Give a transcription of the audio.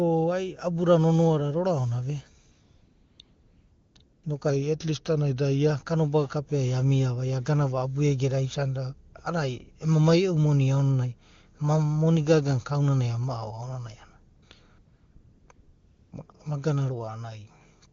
ko ai abuda nonoadada oraonave inoku at least a’anana daiakanobaga kaperai aniano, ai aganva abu ega da aisandava. a’adada ai ema mai e’u moni aonanai, nana moni gaga na kauna nai ama ao, aonanai ana gana.